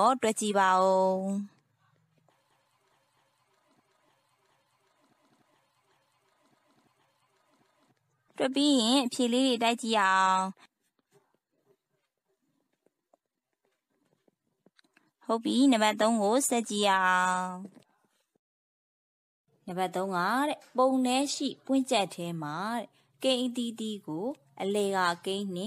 ော့တွက်ကြည့်ပါဦးတွက်ပြီးရင်အဖြေလေးတွေတိုက်ကြည့်အောင်ဟုတ်ပြီနံပါတ်3ကိုဆက်ကြည့်အောင်နံပါတ်3ကတဲ့ပုံထဲရှိ ပွင့်ကြက်ထဲမှာတဲ့ကိန်းအီတီတီကိုအလေကကိန်းနှင